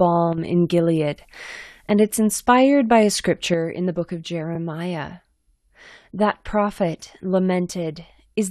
Balm in Gilead and it's inspired by a scripture in the book of Jeremiah. That prophet lamented, Is